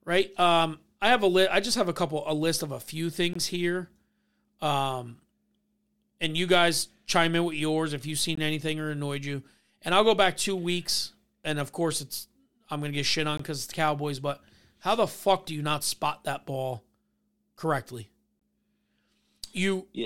right? Um, I have a list. I just have a couple a list of a few things here. Um, and you guys chime in with yours if you've seen anything or annoyed you. And I'll go back two weeks, and of course it's I'm gonna get shit on because it's the Cowboys, but how the fuck do you not spot that ball correctly? You yeah,